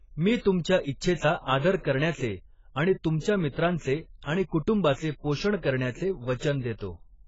मी तुमच्या इच्छेचा आदर करण्याचे आणि तुमच्या मित्रांचे आणि कुटुंबाचे पोषण करण्याचे वचन देतो.